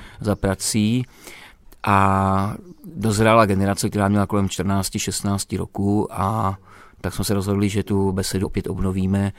za prací a dozrála generace, která měla kolem 14-16 roku a tak jsme se rozhodli, že tu besedu opět obnovíme